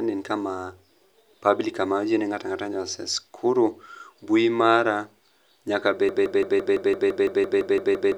access. Koro mbui mara nyaka bed